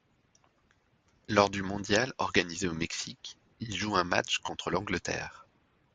Lors du mondial organisé au Mexique, il joue un match contre l'Angleterre.